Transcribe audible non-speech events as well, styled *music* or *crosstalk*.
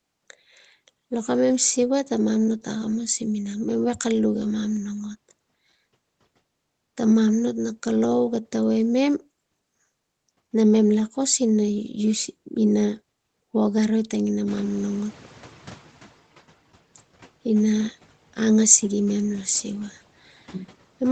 lo kak siva, mamana ot akamus gi minang mem veko lugei mamana ot, tang mamana ot na lakou ga tavei *unintelligible* namem lakos ina use i tang ina mamana ot ina angasigi mem lo siva e